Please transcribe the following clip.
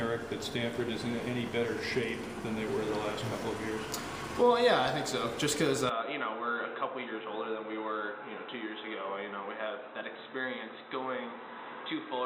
Eric, that Stanford is in any better shape than they were the last couple of years? Well, yeah, I think so. Just because uh, you know we're a couple years older than we were, you know, two years ago. You know, we have that experience going to